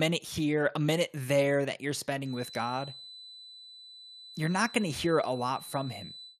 minute here, a minute there that you're spending with God, you're not going to hear a lot from Him